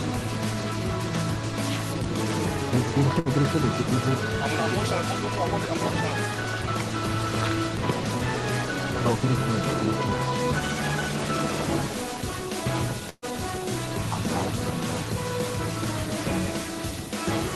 I'm going to oh, I'm going to I'm going to